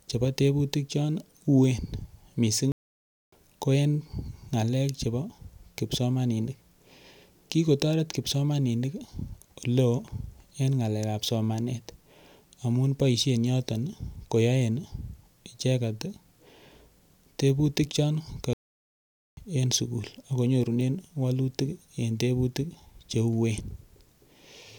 chebo tebutik chon uen mising kou en ng'alek chombo kipsomaninik kigotoret kipsomanninik ole oo en ng'alekab somanet amun boisien yoto koyoen icheget tebutik chon ko en sugul ago nyorunen walutik en tebutik cheuwen.